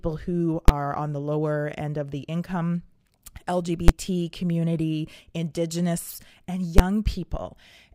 who are on the lower end of the income LGBT community, Indigenous, and young people.